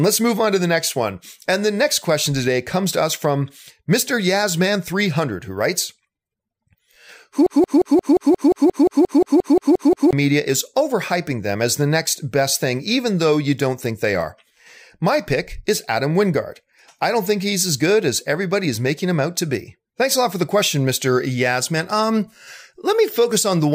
Let's move on to the next one. And the next question today comes to us from Mr. YazMan300, who writes Who media is overhyping them as the next best thing, even though you don't think they are? My pick is Adam Wingard. I don't think he's as good as everybody is making him out to be. Thanks a lot for the question, Mr. Yasman. Um, let me focus on the